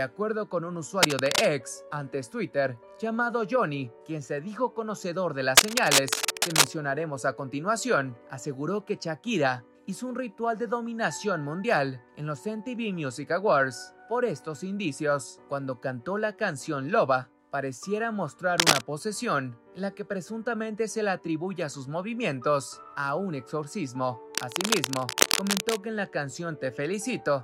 acuerdo con un usuario de ex, antes Twitter, llamado Johnny, quien se dijo conocedor de las señales que mencionaremos a continuación, aseguró que Shakira hizo un ritual de dominación mundial en los MTV Music Awards por estos indicios, cuando cantó la canción Loba pareciera mostrar una posesión en la que presuntamente se le atribuye a sus movimientos a un exorcismo. Asimismo, comentó que en la canción Te felicito,